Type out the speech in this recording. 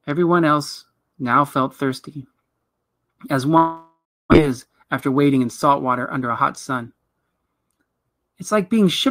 Everyone else now felt thirsty, as one is after wading in salt water under a hot sun. It's like being